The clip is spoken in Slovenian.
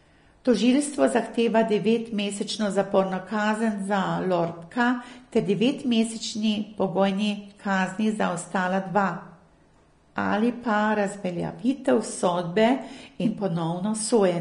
Tožilstvo zahteva devetmesečno zaporno kazen za Lorbka ter devetmesečni pogojni kazni za ostala dva, ali pa razveljavitev sodbe in ponovno sojenje.